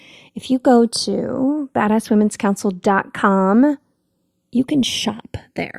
If you go to badasswomen'scouncil.com, you can shop there